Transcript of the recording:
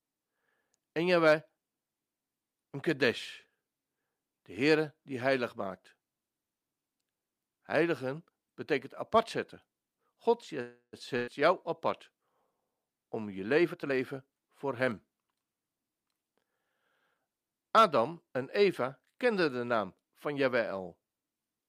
En Jaweh, een kadesh, de Heere die heilig maakt. Heiligen betekent apart zetten. God zet jou apart om je leven te leven voor Hem. Adam en Eva kenden de naam van Yahweh